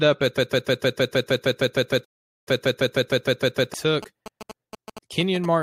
up at the took Kenyon Martin